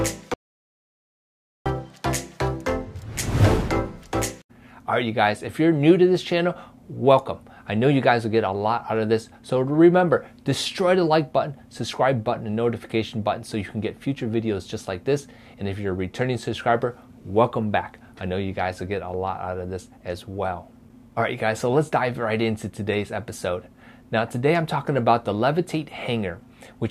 All right, you guys, if you're new to this channel, welcome. I know you guys will get a lot out of this. So remember, destroy the like button, subscribe button, and notification button so you can get future videos just like this. And if you're a returning subscriber, welcome back. I know you guys will get a lot out of this as well. All right, you guys, so let's dive right into today's episode. Now, today I'm talking about the Levitate Hanger, which